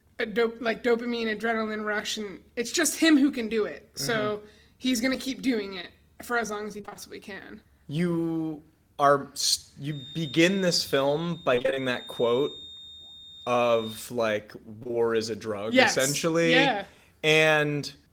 a dope like dopamine adrenaline rush, and it's just him who can do it. Mm-hmm. So he's gonna keep doing it for as long as he possibly can. You are you begin this film by getting that quote of like war is a drug yes. essentially yeah. and